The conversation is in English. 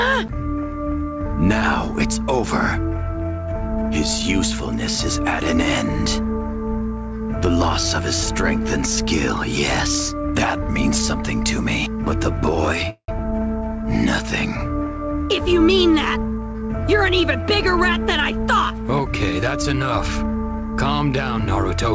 Huh? Now it's over. His usefulness is at an end loss of his strength and skill, yes. That means something to me. But the boy, nothing. If you mean that, you're an even bigger rat than I thought! Okay, that's enough. Calm down, Naruto.